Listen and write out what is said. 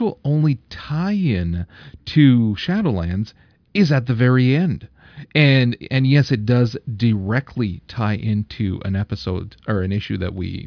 only tie in to Shadowlands is at the very end and and yes it does directly tie into an episode or an issue that we